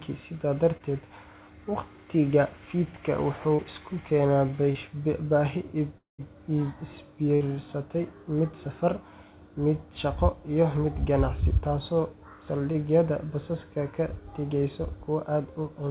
Sidaas darteed, waqtiga fiidkii wuxuu isu keenaa baahi isbiirsatay: mid safar, mid shaqo, iyo mid ganacsi, taasoo saldhigyada basaska ka dhigaysa kuwo aad u